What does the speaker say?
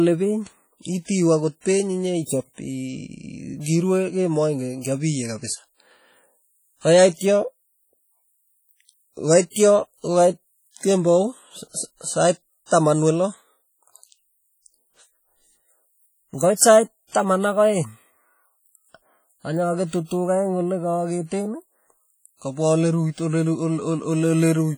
peny, itiu akot peny inyaichap ii ng'irue kemoi ing'en kyapie kapisa, ko yaitya kokait kembou sait taman welo, ng'oit sait taman akaeng' anyaketu tuka eng' olekaaketen kopwa oleruito ole